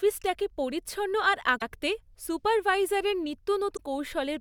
অফিসটাকে পরিচ্ছন্ন আর রাখতে সুপারভাইজারের নিত্যনতুন কৌশলের